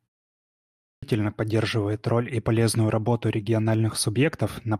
решительно поддерживает роль и полезную работу региональных субъектов на